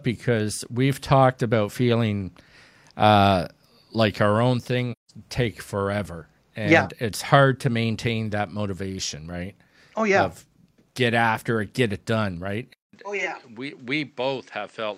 because we've talked about feeling uh, like our own things take forever. And yeah. it's hard to maintain that motivation, right? Oh, yeah. Of get after it, get it done, right? And oh, yeah. We, we both have felt